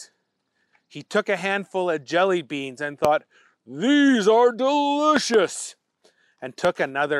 He took a handful of jelly beans and thought, These are delicious! and took another